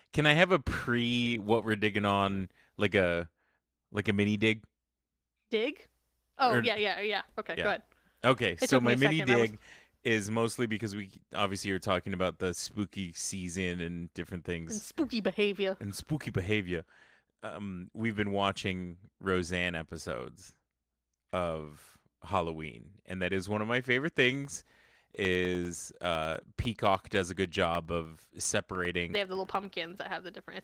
Can I have a pre what we're digging on like a like a mini dig? dig? Oh or, er, yeah, yeah, yeah. Okay, yeah. go ahead. Okay, it so my mini dig was... is mostly because we obviously are talking about the spooky season and different things. And spooky behavior. And spooky behavior. Um, we've been watching Roseanne episodes of Halloween, and that is one of my favorite things. Is uh, Peacock does a good job of separating. They have the little pumpkins that have the different.